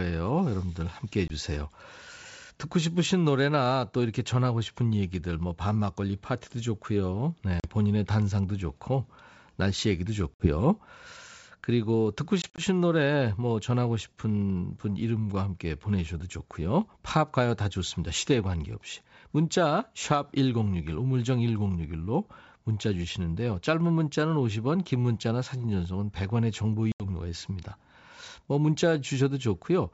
거예요. 여러분들 함께 해주세요. 듣고 싶으신 노래나 또 이렇게 전하고 싶은 얘기들, 뭐, 밤 막걸리 파티도 좋고요. 네, 본인의 단상도 좋고, 날씨 얘기도 좋고요. 그리고 듣고 싶으신 노래, 뭐, 전하고 싶은 분 이름과 함께 보내주셔도 좋고요. 팝, 가요 다 좋습니다. 시대에 관계없이. 문자, 샵1061, 우물정 1061로 문자 주시는데요. 짧은 문자는 50원, 긴 문자나 사진 전송은 100원의 정보 이용료가 있습니다. 뭐, 문자 주셔도 좋고요.